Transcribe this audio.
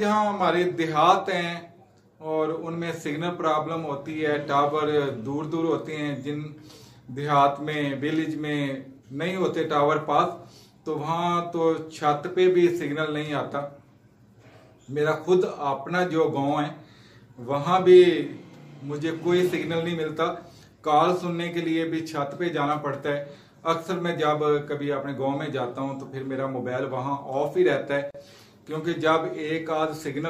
جہاں ہمارے دیہات ہیں اور ان میں سگنل پرابلم ہوتی ہے ٹاور دور دور ہوتے ہیں جن دیہات میں ویلیج میں نہیں ہوتے ٹاور پاس تو وہاں تو چھت پہ بھی سگنل نہیں آتا میرا خود اپنا جو گاؤں ہے وہاں بھی مجھے کوئی سگنل نہیں ملتا کال سننے کے لیے بھی چھت پہ جانا پڑتا ہے اکثر میں جب کبھی اپنے گاؤں میں جاتا ہوں تو پھر میرا موبائل وہاں آف ہی رہتا ہے کیونکہ جب ایک آدھ سگنل